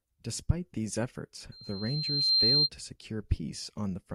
Despite these efforts, the Rangers failed to secure peace on the